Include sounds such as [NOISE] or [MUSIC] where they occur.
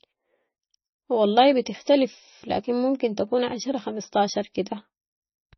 [NOISE] والله بتختلف، لكن ممكن تكون عشرة خمسطاشر كده.